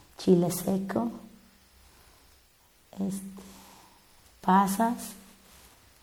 chile seco, este pasas,